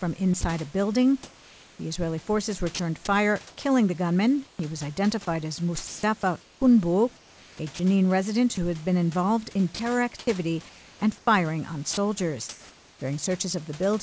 from inside a building. The Israeli forces returned fire, killing the gunman. He was identified as Mustafa Kunbu, a Jenin resident who had been involved in terror activity and firing on soldiers. During searches of the building,